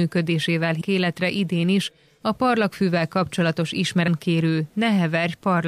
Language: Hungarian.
együttműködésével életre idén is a parlagfűvel kapcsolatos ismereteket kérő Neheverj